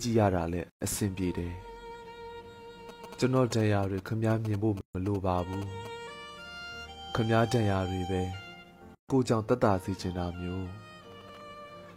ကြည့်ရတာလည်းအဆင်ပြေတယ်ကျွန်တော်ဒဏ်ရာတွေခမားမြင်ဖို့မလိုပါဘူးခမားဒဏ်ရာတွေပဲကိုကြောင့်တက်တာစီချင်တာမျိုး